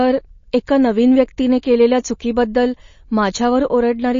एका नवीन व्यक्तीने केलेल्या चुकीबद्दल माझ्यावर ओरडणारी